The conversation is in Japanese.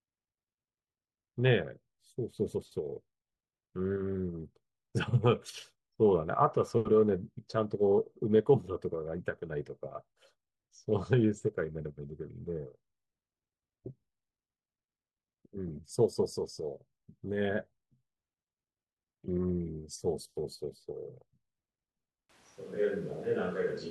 ねえ、そうそうそうそう。うん、そうそうだね。あとはそれをね、ちゃんとこう、埋め込むのとかが痛くないとか、そういう世界になればいいんだけどね。うん、そうそうそうそう。ね。うん、そうそうそうそう。それやるにはね、何回か実